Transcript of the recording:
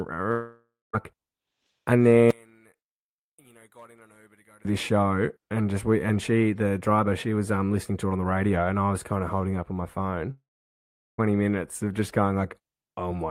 around mark. And then you know, got in an Uber to go to this show, and just we and she, the driver, she was um listening to it on the radio, and I was kind of holding up on my phone, twenty minutes of just going like, oh my